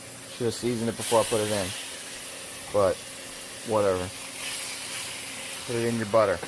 Should have seasoned it before I put it in. But, whatever. Put it in your butter.